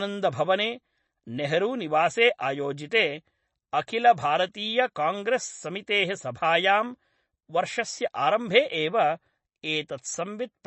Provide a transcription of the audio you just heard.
आनन्दभवने नेहरूनिवासे आयोजिते अखिलभारतीयकाङ्ग्रेस् समितेः सभायां वर्षस्य आरम्भे एव एतत् संवित्